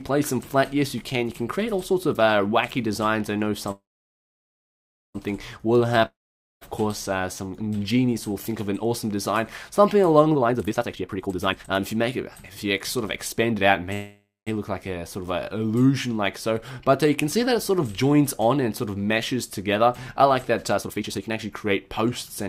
play some flat? Yes, you can. You can create all sorts of wacky designs. I know something will happen. course, some genius will think of an awesome design design. Something along the lines of this, that's actually a pretty cool design. Um, if you make it, if you sort of expand it out, it may look like a sort of an illusion like so, but uh, you can see that it sort of joins on and sort of meshes together. I like that uh, sort of feature, so you can actually create posts and